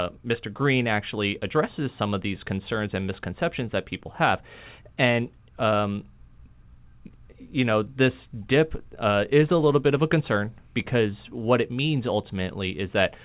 Mr. Green actually addresses some of these concerns and misconceptions that people have. And, um, you know, this dip uh, is a little bit of a concern because what it means ultimately is that